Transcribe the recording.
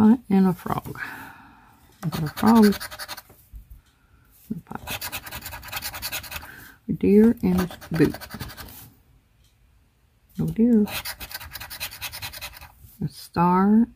pot and a frog. I got a frog. deer and boot. No deer. A star